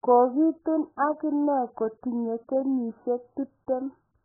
Kiikitun ak inee kotinye kenyishek tiptem